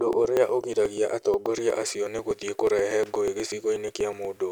ũrĩa ũgiragia atongoria acio nĩ gũthiĩ kũrehe ngũĩ gĩcigo-inĩ kĩa mũndũ